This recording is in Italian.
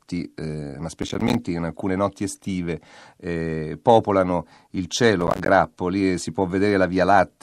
eh, ma specialmente in alcune notti estive, eh, popolano il cielo a grappoli e si può vedere la Via Lattea,